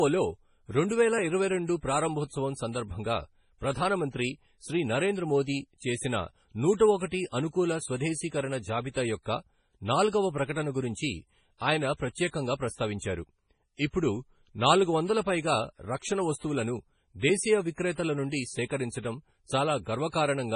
రెండువేల ఇరవైరెండు ప్రారంభోత్సవం సందర్భంగా ప్రధాన మంత్రి శ్రీ నరేంద్ర మోదీ చేసిన నూట ఒకటి అనుకూల స్వదేశీకరణ జాబితా యొక్క నాల్గవ ప్రకటన గురించి ఆయన ప్రత్యేకంగా ప్రస్తావించారు, ఇప్పుడు నాలుగు వందల పైగా రక్షణ వస్తువులను దేశీయ విక్రేతల నుండి సేకరించడం చాలా గర్వకారణంగా